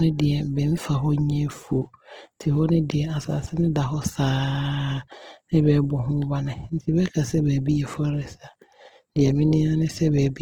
no deɛ bɛmmfa hɔ nnyɛ aafuo. Nti ɛhɔ no deɛ, asase he da hɔ saa, ne ɛbɛbɔ ho bane. Nti bɛkasɛ baabi yɛ forest a, deɛ menim aa ne sɛ, baabi